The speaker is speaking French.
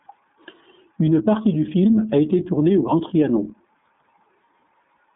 Une partie du film a été tournée au Grand Trianon.